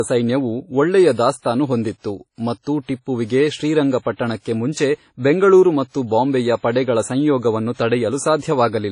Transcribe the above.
ಸೈನ್ಯವು ಒಳ್ಳೆಯ ದಾಸ್ತಾನು ಹೊಂದಿತ್ತು, ಮತ್ತು ಟಿಪ್ಪುವಿಗೆ ಶ್ರೀರಂಗಪಟ್ಟಣಕ್ಕೆ ಮುಂಚೆ ಬೆಂಗಳೂರು ಮತ್ತು ಬಾಂಬೆಯ ಪಡೆಗಳ ಸಂಯೋಗವನ್ನು ತಡೆಯಲು ಸಾಧ್ಯವಾಗಲಿಲ್ಲ.